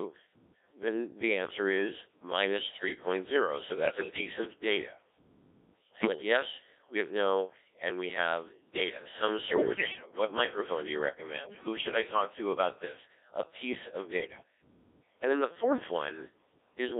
then the answer is minus 3.0. So that's a piece of data. So we have yes, we have no, and we have data, some sort of data. What microphone do you recommend? Who should I talk to about this? A piece of data. And then the fourth one is